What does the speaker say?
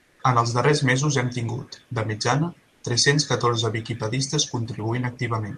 En els darrers mesos hem tingut, de mitjana, tres-cents catorze viquipedistes contribuint activament.